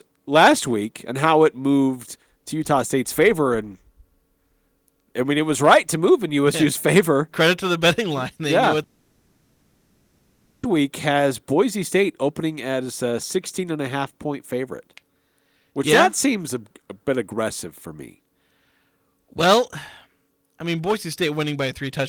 last week and how it moved to Utah State's favor, and I mean it was right to move in USU's yeah. favor. Credit to the betting line; they yeah. knew what week has Boise State opening as a 16 and a half point favorite, which yeah. that seems a, a bit aggressive for me. Well, I mean Boise State winning by three